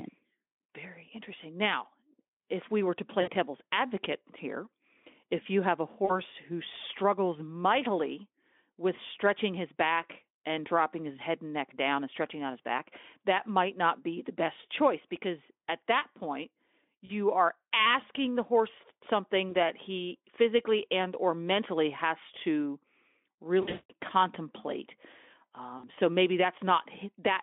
Very interesting. Now, if we were to play devil's advocate here, if you have a horse who struggles mightily with stretching his back and dropping his head and neck down and stretching out his back, that might not be the best choice because at that point, you are asking the horse something that he physically and or mentally has to really contemplate. Um, so maybe that's not that